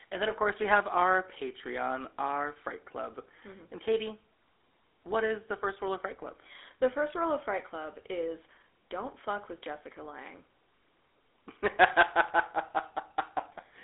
And then, of course, we have our Patreon, our Fright Club. Mm-hmm. And Katie, what is the first rule of Fright Club? The first rule of Fright Club is don't fuck with Jessica Lange.